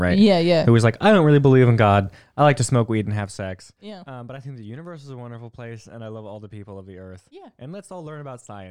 right? Yeah, yeah. Who was like, I don't really believe in God. I like to smoke weed and have sex. Yeah. Um, but I think the universe is a wonderful place, and I love all the people of the earth. Yeah. And let's all learn about science